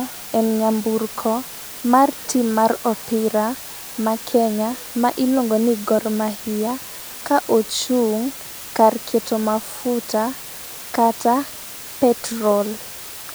en nyamburko mar team mar opira makenya ma iluongo ni Gor mahia ka ochung' kar keto mafuta kata petrol.